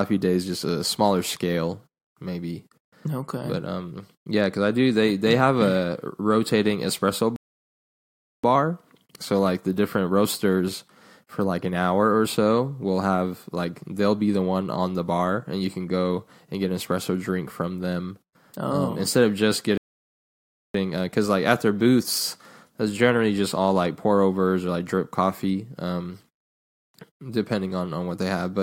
Coffee Day is just a smaller scale, maybe. Okay. But um, yeah, because I do. They they have a rotating espresso bar, so like the different roasters for like an hour or so will have like they'll be the one on the bar and you can go and get an espresso drink from them um, oh. Um, instead of just getting, because uh, like at their booths, that's generally just all like pour overs or like drip coffee, um, depending on, on what they have.